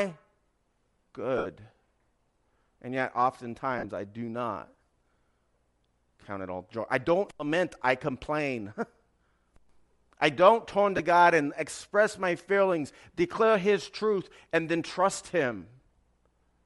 good. And yet, oftentimes, I do not count it all joy. I don't lament, I complain. I don't turn to God and express my feelings, declare His truth, and then trust Him.